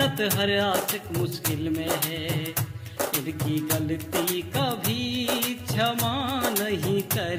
आदत हर आशिक मुश्किल में है खुद की गलती कभी क्षमा नहीं